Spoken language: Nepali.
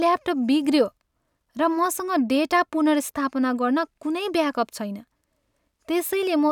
ल्यापटप बिग्रियो र मसँग डेटा पुनर्स्थापना गर्न कुनै ब्याकअप छैन त्यसैले म